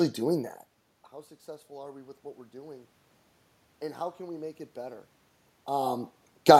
doing that? How successful are we with what we're doing? And how can we make it better? Um,